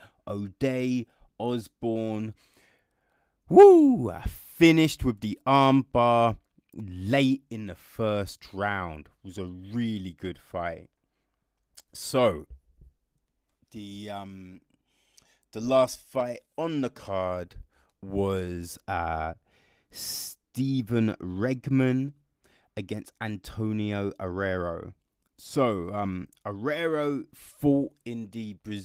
O'Day, Osbourne. Woo! Finished with the armbar late in the first round. It was a really good fight. So the um the last fight on the card was uh Stephen Regman against Antonio Herrero. So, um, fought in the Braz-